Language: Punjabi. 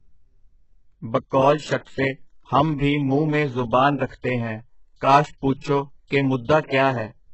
ਬਕੌਲ-ਸ਼ਖਸੇ - ਹਮ ਭੀ ਮੂੰਹ ਮੇਂ ਜ਼ਬਾਨ ਰਖਤੇ ਹੈਂ, ਕਾਸ਼ ਪੂਛੋ ਕਿ ਮੁੱਦਾ ਕਿਆ ਹੈ.